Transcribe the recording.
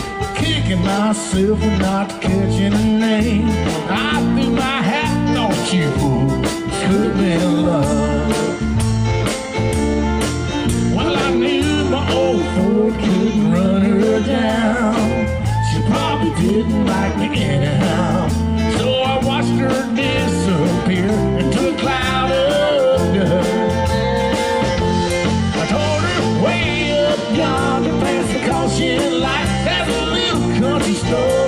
kicking myself for not catching a name. I threw my hat, thought you could be in love. Well, I knew my old Ford couldn't run her down. She probably didn't like me anyhow.